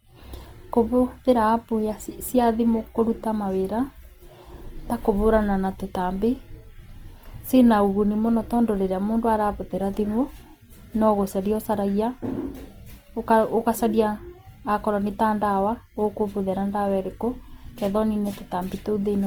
Kũbũthĩra app cia thimu kũruta mawĩra, ta kũbũrana na tũtambi cina ũguni mũno, tondũ rĩrĩa mũndũ arabũthĩra thimu nogũcaria ũcaragia, ũgacaria akorwo nĩ ta ndawa ũkũbũthĩra ndawa ĩrĩku ketha ũnine tũtambi tũu thĩiniĩ